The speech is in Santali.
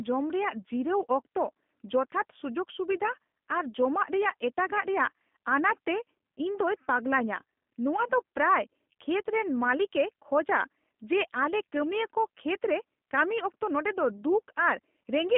ᱡᱚᱢ ᱨᱮᱭᱟᱜ ᱡᱤᱨᱟᱹᱣ ᱚᱠᱛᱚ ᱡᱚᱛᱷᱟᱛ ᱥᱩᱡᱩᱜᱼᱥᱩᱵᱤᱫᱷᱟ ᱟᱨ ᱡᱚᱢᱟᱜ ᱨᱮᱭᱟᱜ ᱮᱴᱟᱜᱟᱜ ᱨᱮᱭᱟᱜ ᱟᱱᱟᱴ ᱛᱮ ᱤᱧ ᱫᱚᱭ ᱯᱟᱜᱞᱟᱧᱟ ᱾ ᱱᱚᱶᱟ ᱫᱚ ᱯᱨᱟᱭ ᱠᱷᱮᱛ ᱨᱮᱱ ᱢᱟᱹᱞᱤᱠᱮ ᱠᱷᱚᱡᱟ ᱡᱮ ᱟᱞᱮ ᱠᱟᱹᱢᱤᱭᱟᱹ ᱠᱚ ᱠᱷᱮᱛ ᱨᱮ ᱠᱟᱹᱢᱤ ᱚᱠᱛᱚ ᱱᱚᱰᱮ ᱫᱚ ᱫᱩᱠᱷ ᱟᱨ ᱨᱮᱜᱮᱪ